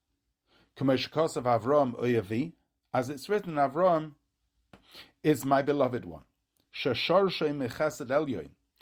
Kumeshkos of Avram as it's written, Avram is my beloved one because